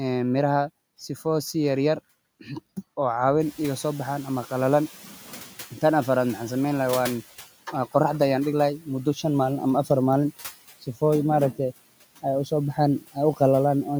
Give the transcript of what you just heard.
,een midhaha sifoo si yaryar oo caawin igasoo baxaan ama qallalan . Tan afaraad waxaan sameyn lahaay ,qorraxda ayaan dhig lahaay muddo shan maalin ama affar maalin, sifooy maaragte ay usoo baxaan ,ay u qallalaan u